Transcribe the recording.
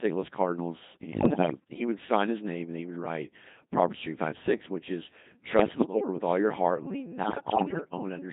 St. Louis Cardinals, and uh, he would sign his name and he would write Proverbs three five six, which is trust in the Lord with all your heart, lean not on your own